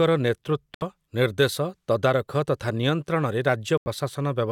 ନେତୃତ୍ୱ, ନିର୍ଦ୍ଦେଶ, ତଦାରଖ ତଥା ନିୟନ୍ତ୍ରଣରେ ରାଜ୍ୟ ପ୍ରଶାସନ